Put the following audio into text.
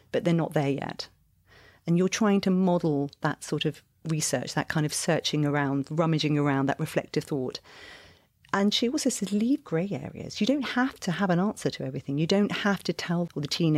but they're not there yet. And you're trying to model that sort of research, that kind of searching around, rummaging around, that reflective thought. And she also says, leave grey areas. You don't have to have an answer to everything. You don't have to tell the